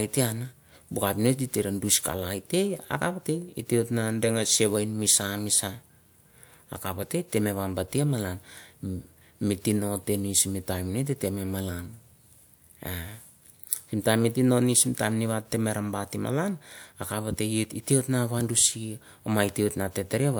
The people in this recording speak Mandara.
ian bu kepnits gite ra bu kalai te akap va te git deng et misaan akap vate te wam bat malan mi tino tenis mi taim me ti tino malan. Sim taim mi tino nis mi va tem bat i malan akap va te it duan gi si ma iate tere